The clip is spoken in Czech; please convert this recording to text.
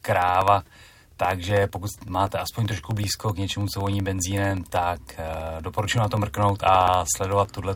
kráva, takže pokud máte aspoň trošku blízko k něčemu, co voní benzínem, tak eh, doporučuji na to mrknout a sledovat